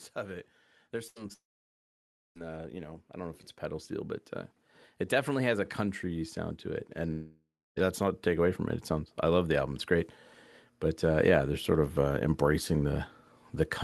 of it. There's some and, uh, you know, I don't know if it's pedal steel, but uh, it definitely has a country sound to it. And that's not to take away from it. It sounds, I love the album. It's great. But uh, yeah, they're sort of uh, embracing the, the country